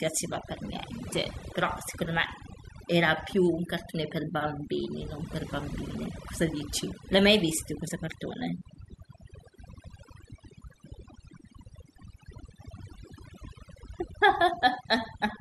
piaceva per niente, però secondo me era più un cartone per bambini, non per bambine. Cosa dici? L'hai mai visto questo cartone?